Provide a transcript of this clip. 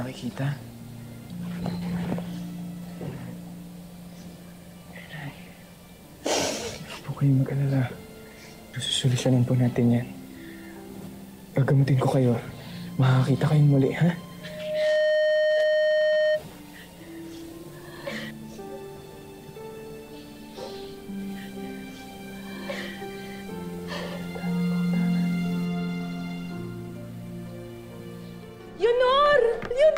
nakikita? Huwag po kayong mag-alala. Susulisanin po natin yan. Gagamutin ko kayo. Makakakita kayong muli, ha?